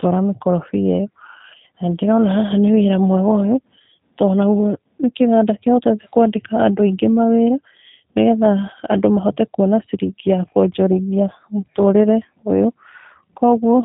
mĩkorobia ĩyo, na nĩ ndĩrona ũyũ nĩ wĩra mwega ũyũ, tondũ nagwo nĩ kĩganda kĩhotete kwandĩka andũ aingĩ mawĩra, nĩgetha mahote kuona ciringi ya kwonjorithia mũtũrĩre ũyũ , kogwo